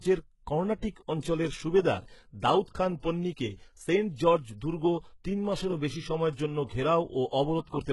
কর্ণাটিক অঞ্চলের সুবেদার দাউদ খান পন্নীকে সেন্ট জর্জ দুর্গ তিন মাসেরও বেশি সময়ের জন্য ঘেরাও ও অবরোধ করতে